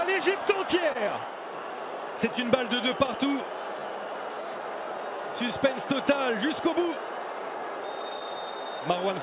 l'Égypte entière. C'est une balle de deux partout. Suspense total jusqu'au bout. Marwan